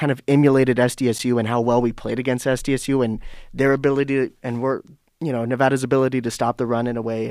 kind of emulated SDSU and how well we played against SDSU and their ability to, and we're you know Nevada's ability to stop the run in a way